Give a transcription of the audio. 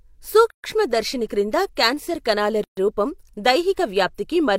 సూక్ష్మదర్శిని క్రింద క్యాన్సర్ కణాల రూపం దైహిక వ్యాప్తికి